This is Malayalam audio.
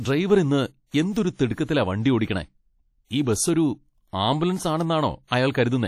ഡ്രൈവർ ഇന്ന് എന്തൊരു തിടുക്കത്തിലാ വണ്ടി ഓടിക്കണെ. ഈ ബസ്സൊരു ആംബുലൻസാണെന്നാണൊ അയാൾ കരുതുന്നെ